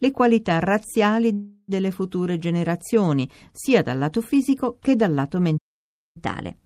le qualità razziali delle future generazioni, sia dal lato fisico che dal lato mentale. Non c'è dubbio